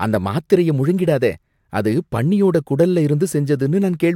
அந்த மாத்திரைய முழுங்கிடாத. அது பன்னியோட குடல்ல இருந்து செஞ்சதுன்னு நான்